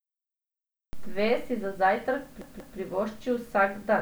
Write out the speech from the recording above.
Dve si za zajtrk privošči vsak dan.